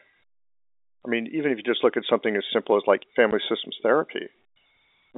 I mean, even if you just look at something as simple as like family systems therapy,